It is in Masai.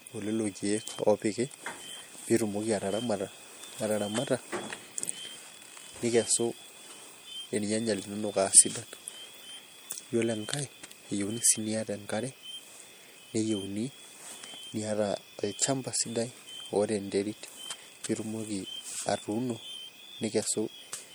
elelo keek opiki pee itumoki ataramata ,nikesu irnyanya linonok aa sidain .Yiolo enkae eyieuni sii niyata enkare ,niyata olchampa sidai oota enterit pee itumoki atuuno ninkesu